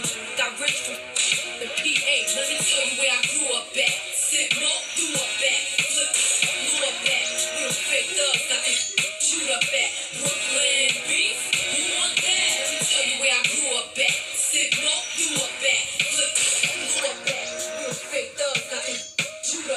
Got rich from